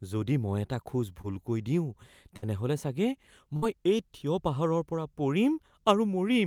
যদি মই এটা খোজ ভুলকৈ দিওঁ, তেনেহ’লে চাগে মই এই থিয় পাহাৰৰ পৰা পৰিম আৰু মৰিম।